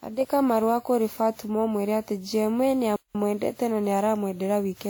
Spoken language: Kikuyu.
Andĩka marũa kũrĩ Fatma ũmwĩre atĩ GMA nĩ amwendete na nĩ aramwendera wikendi